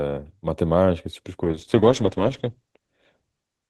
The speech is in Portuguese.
matemática, esse tipo de coisa. Você gosta de matemática?